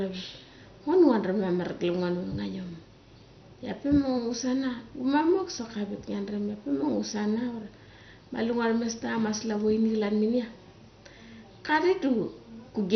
arik. Ngo da ngua dram amar glem ngo navat nga iom. Ia pe ma usana, gumamak sok karet so ka